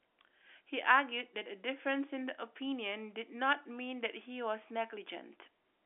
he argued that a difference in the opinion did not mean that he was negligent